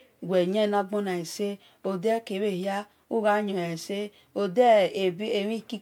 wel yie na gbono ese ode kebhe